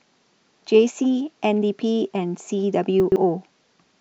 J C N D P and C W O